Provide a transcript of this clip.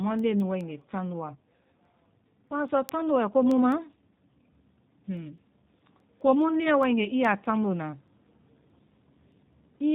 muã leŋɛ nu tandoa. woa sɔ tando ai komu ma? Huu, komu leŋɛ waegee i yaa tando na i